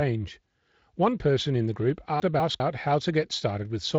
range. One person in the group asked about how to get started with